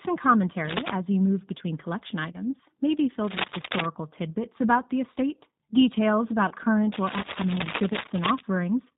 in commentary as you move between collection items may be filled with historical tidbits about the estate, details about current or upcoming exhibits and offerings,